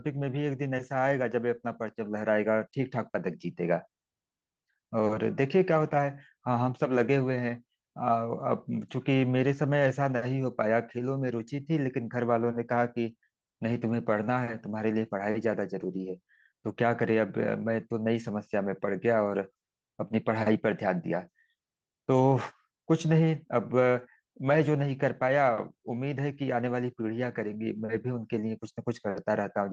में भी एक दिन ऐसा आएगा जब ये अपना परचम लहराएगा और ठीक ठाक पदक जीतेगा और देखिए क्या होता है हाँ हम सब लगे हुए हैं आ, अब चूंकि मेरे समय ऐसा नहीं हो पाया खेलों में रुचि थी लेकिन घर वालों ने कहा कि नहीं तुम्हें पढ़ना है तुम्हारे लिए पढ़ाई ज्यादा जरूरी है तो क्या करें अब अ, मैं तो नई समस्या में पड़ गया और अपनी पढ़ाई पर ध्यान दिया तो कुछ नहीं अब अ, मैं जो नहीं कर पाया उम्मीद है कि आने वाली पीढ़ियां करेंगी मैं भी उनके लिए कुछ ना कुछ करता रहता हूँ